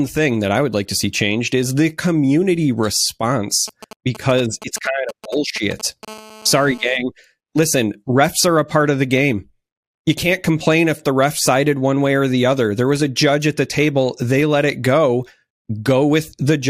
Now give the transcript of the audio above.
thing that I would like to see changed is the community response because it's kind of bullshit. Sorry, gang. Listen, refs are a part of the game. You can't complain if the ref sided one way or the other. There was a judge at the table, they let it go. Go with the